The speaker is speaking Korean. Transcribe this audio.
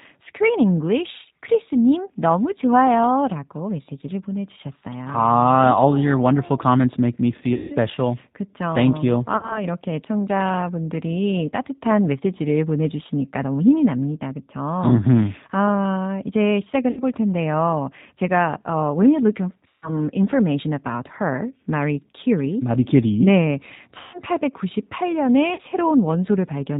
스크린 잉글리쉬 크리스님 너무 좋아요 라고 메시지를 보내주셨어요. 아, all your wonderful comments make me feel special. 그쵸. Thank you. 아, 이렇게 청자분들이 따뜻한 메시지를 보내주시니까 너무 힘이 납니다. 그쵸? Mm-hmm. 아, 이제 시작을 해볼 텐데요. 제가, 어, when we look up some information about her, Marie Curie. Marie Curie. 네. 1898년에 새로운 원소를 발견했고